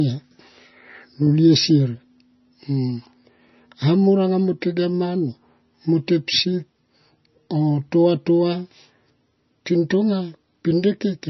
lulie sier. Amor anga mo te geman, mo te psik oh tova tova tin tonga pinde ke. Ke